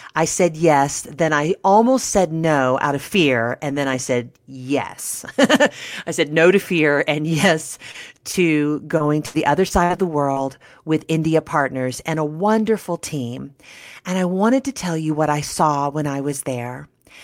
I said yes. Then I almost said no out of fear. And then I said yes. I said no to fear and yes to going to the other side of the world with India partners and a wonderful team. And I wanted to tell you what I saw when I was there.